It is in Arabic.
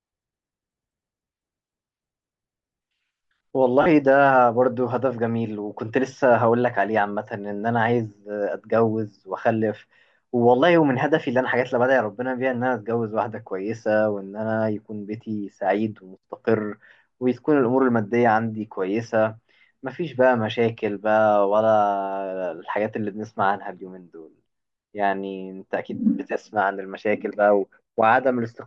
والله ده برضو هدف جميل وكنت لسه هقول لك عليه عامة ان انا عايز اتجوز واخلف والله ومن هدفي اللي انا حاجات اللي بدعي ربنا بيها ان انا اتجوز واحدة كويسة وان انا يكون بيتي سعيد ومستقر وتكون الامور المادية عندي كويسة مفيش بقى مشاكل بقى ولا الحاجات اللي بنسمع عنها اليومين دول يعني انت اكيد بتسمع عن المشاكل بقى و... وعدم الاستقرار